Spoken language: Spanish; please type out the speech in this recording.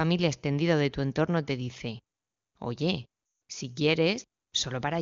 familia extendida de tu entorno te dice, oye, si quieres, solo para